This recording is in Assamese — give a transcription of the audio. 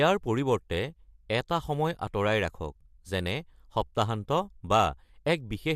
ইয়াৰ পৰিৱৰ্তে, এটা সময় আঁতৰাই ৰাখক, যেনে সপ্তাহান্ত বা এক বিশেষ